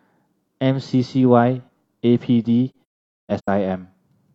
M C C Y A P D and S I M